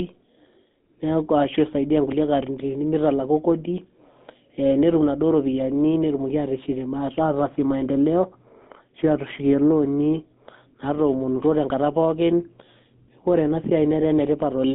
,neeku ashu isaidia nkulie katintrini mitalaku kodi ,netum inaduo ropiyaiani netumoki ateshet mata ata si maendeleo, ashu atushukie ilooni natomontuo tenkata pookin. Neeku ore enasiai netaa enetipat